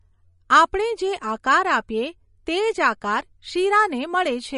આપણે જે આકાર આપીએ તે જ આકાર શીરાને મળે છે.